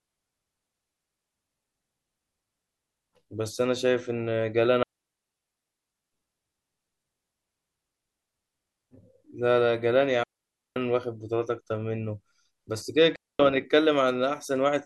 بس أنا شايف إن جلان لا لا جلان يا جلان واخد بطولات أكتر منه بس كده كده لو هنتكلم عن أحسن واحد